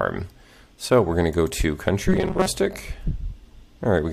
farm. So we're going to go to country and rustic. All right, we